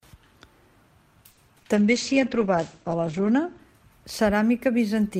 També s'hi ha trobat a la zona ceràmica bizantina.